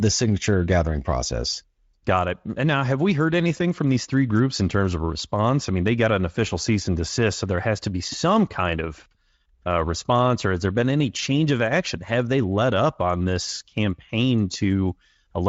the signature gathering process. Got it. And now, have we heard anything from these three groups in terms of a response? I mean, they got an official cease and desist, so there has to be some kind of uh, response. Or has there been any change of action? Have they let up on this campaign to?